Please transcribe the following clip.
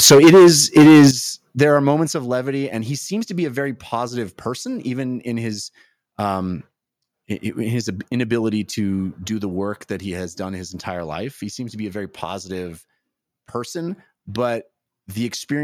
so it is it is there are moments of levity, and he seems to be a very positive person, even in his um, in his inability to do the work that he has done his entire life. He seems to be a very positive person, but the experience